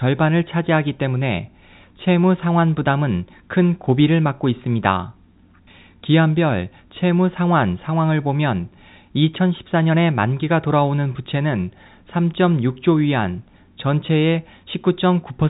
절반을 차지하기 때문에 채무 상환 부담은 큰 고비를 맞고 있습니다. 기한별 채무 상환 상황을 보면 2014년에 만기가 돌아오는 부채는 3.6조 위안, 전체의